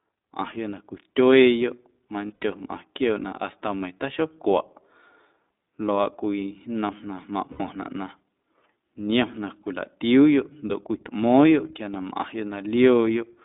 mꞌaⁿyoꞌ na cwityueeyoꞌ mandyo mꞌaⁿ quiooꞌ hasta meiiⁿ taxocwaꞌ luaaꞌ cwii nnom na maꞌmo̱ⁿnaꞌ na niom na cwilaꞌtiuuyoꞌ ndoꞌ cwitꞌmo̱o̱ⁿyoꞌ quia na mꞌaⁿyoꞌ na liooyoꞌ